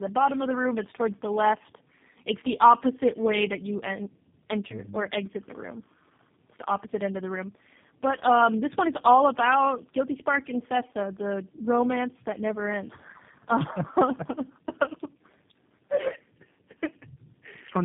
the bottom of the room. It's towards the left. It's the opposite way that you en- enter mm-hmm. or exit the room. It's the opposite end of the room. But um, this one is all about Guilty Spark and Sesa, the romance that never ends. Oh